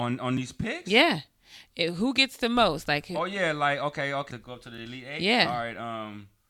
On on these picks? Yeah. It, who gets the most? Like who, oh yeah, like okay, okay, to go up to the elite eight. Yeah. All right. Um.